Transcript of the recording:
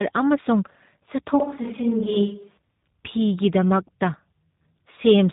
ꯑꯃꯁꯨꯡ ꯆꯠꯊꯣꯛ ꯆꯠꯁꯤꯟꯒꯤ ꯐꯤꯒꯤꯗꯃꯛꯇ ꯁꯦꯝ